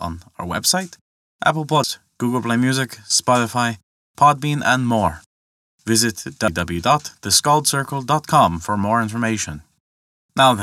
on our website, Apple Podcasts, Google Play Music, Spotify, Podbean, and more. Visit www.theskaldscircle.com for more information. Now